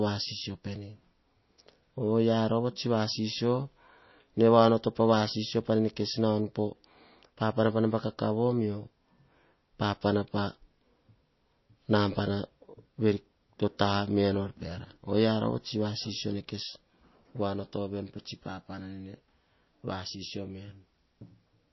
vasisio. Oyia rova kor o vasisio nene va onot pane vasisio pa we naonu pa mosina pa naba kakavo. Mana papana pa naba to tame nor peara, oyia rova kara nene va onoto nu o sisio pene.